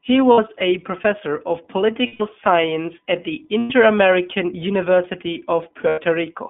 He was a Professor of Political Science at the Interamerican University of Puerto Rico.